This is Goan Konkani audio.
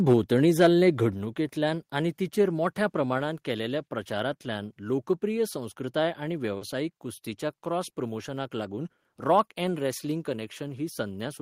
भोंवतणीं जाल्ले घडणुकेंतल्यान आनी तिचेर मोट्या प्रमाणांत केलेल्या प्रचारांतल्यान लोकप्रिय संस्कृताय आनी वेवसायीक कुस्तीच्या क्रॉस प्रमोशनाक लागून रॉक 'एन' रॅसलिंग कनेक्शन ही संज्ञा